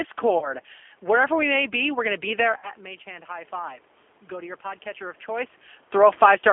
Discord. Wherever we may be, we're going to be there at Mage Hand High Five. Go to your podcatcher of choice throw a five star